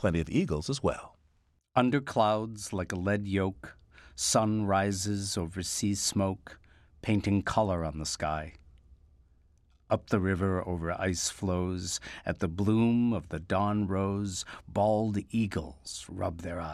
plenty of eagles as well. Under clouds like a lead yoke, sun rises over sea smoke, painting color on the sky up the river over ice floes, at the bloom of the dawn rose, bald eagles rub their